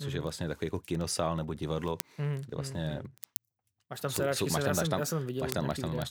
mm. hmm je mhm. vlastně takový jako kinosál nebo divadlo, mm. hmm kde vlastně... Mhm, máš tam sedačky, jsou, máš tam, já, máš tam, jsem viděl. Máš tam, máš tam, máš